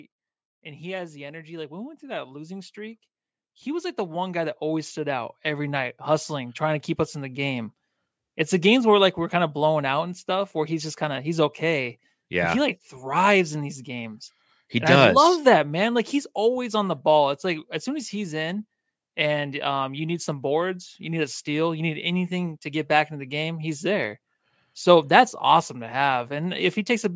and he has the energy. Like when we went through that losing streak, he was like the one guy that always stood out every night, hustling, trying to keep us in the game. It's the games where like we're kind of blowing out and stuff, where he's just kind of he's okay. Yeah, and he like thrives in these games. He and does. I love that man. Like he's always on the ball. It's like as soon as he's in, and um, you need some boards, you need a steal, you need anything to get back into the game, he's there. So that's awesome to have. And if he takes a